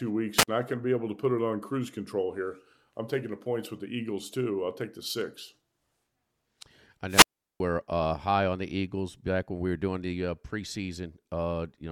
two weeks, are not going to be able to put it on cruise control here. I'm taking the points with the Eagles too. I'll take the six. I were uh, high on the Eagles back when we were doing the uh, preseason, uh, you